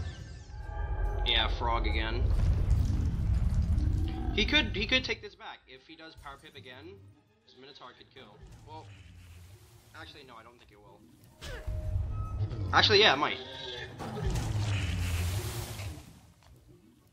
Yeah, frog again. He could he could take this back. If he does power pip again, his Minotaur could kill. Well, actually no, I don't think it will. Actually, yeah, I might.